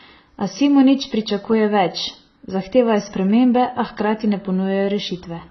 A Simonič pričakuje več: "Zahtevajo spremembe, a hkrati ne ponujajo rešitve.